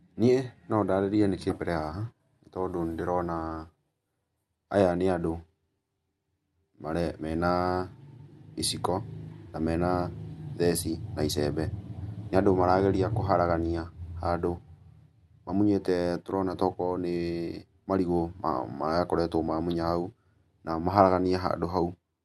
Niĩ no ndarĩrĩe nĩkĩĩ mbere haha, nĩ tondũ nĩ ndĩrona aya nĩ andũ mena iciko, na mena theci na icembe. Nĩ andũ marageria kũharagania handũ mamunyĩte tũrona tokorwo nĩ marigũ mao marakoretwo mamunya hau, na maharagania handũ hau